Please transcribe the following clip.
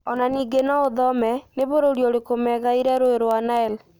Ona ningĩ no ũthome: nĩ bũrũri ũrĩkũ megaĩire rũĩ rwa Nile?